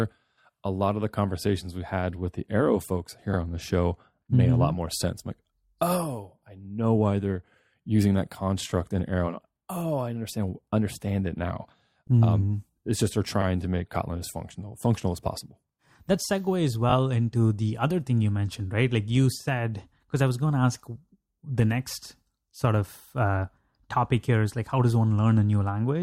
a lot of the conversations we had with the Arrow folks here on the show made mm-hmm. a lot mm-hmm. more sense. I'm like, oh, I know why they're using that construct in Arrow. And, oh, I understand understand it now. Um, mm-hmm. Um, it's just they're trying to make Kotlin as functional functional as possible. That segues well into the other thing you mentioned, right? Like you said, because I was going to ask the next sort of uh, topic here is like how does one learn a new language?